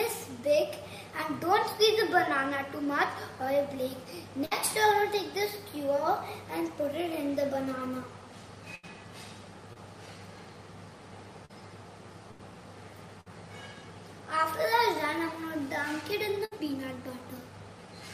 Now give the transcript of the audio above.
this big and don't squeeze the banana too much or it breaks. Next I am going to take this skewer and put it in the banana. After that's done I'm going to dunk it in the peanut butter.